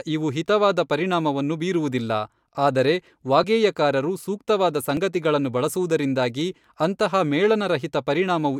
ಇವು ಹಿತವಾದ ಪರಿಣಾಮವನ್ನು ಬೀರುವುದಿಲ್ಲ, ಆದರೆ ವಾಗ್ಗೇಯಕಾರರು ಸೂಕ್ತವಾದ ಸಂಗತಿಗಳನ್ನು ಬಳಸುವುದರಿಂದಾಗಿ ಅಂತಹ ಮೇಳನರಹಿತ ಪರಿಣಾಮವು